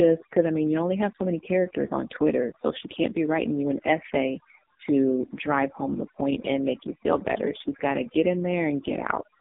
just because i mean you only have so many characters on twitter so she can't be writing you an essay to drive home the point and make you feel better she's got to get in there and get out